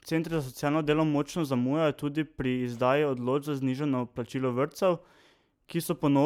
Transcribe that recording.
Centri za socialno delo močno zamujajo tudi pri izdaji odločb za znižano plačilo vrtcev, ki so po